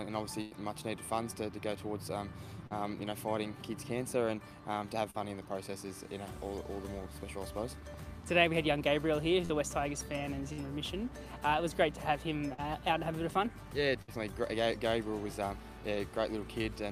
and obviously much needed funds to, to go towards um, um, you know fighting kids' cancer and um, to have fun in the process is you know all, all, the more special, I suppose. Today we had young Gabriel here, who's a Wests Tigers fan and is in remission. Uh, it was great to have him uh, out and have a bit of fun. Yeah, definitely. Gabriel was um, yeah, a great little kid and